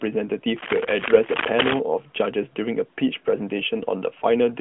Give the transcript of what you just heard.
representative will address A panel of judges during A pitch presentation on the final